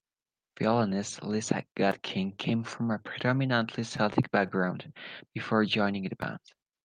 Violinist Lisa Gutkin came from a predominantly Celtic background before joining the band.